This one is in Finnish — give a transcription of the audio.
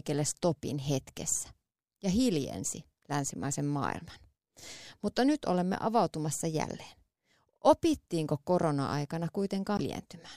kaikelle stopin hetkessä ja hiljensi länsimaisen maailman. Mutta nyt olemme avautumassa jälleen. Opittiinko korona-aikana kuitenkaan hiljentymään